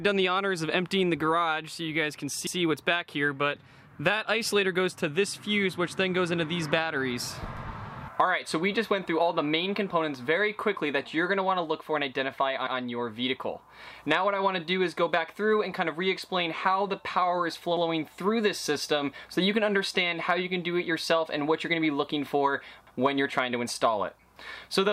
done the honors of emptying the garage so you guys can see what's back here, but that isolator goes to this fuse, which then goes into these batteries. Alright, so we just went through all the main components very quickly that you're going to want to look for and identify on your vehicle. Now what I want to do is go back through and kind of re-explain how the power is flowing through this system so you can understand how you can do it yourself and what you're going to be looking for when you're trying to install it. So the